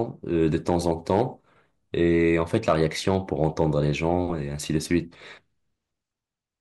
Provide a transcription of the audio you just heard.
euh, de temps en temps et en fait, la réaction pour entendre les gens et ainsi de suite.